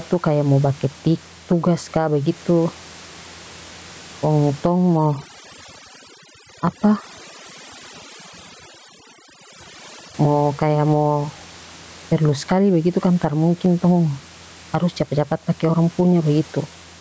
kaya mo baketik tugas ka bagitu kong tong mo apa mo kaya mo perlu skali begitu kan tara mungkin tong mo harus capat capat pake orang punya bagitu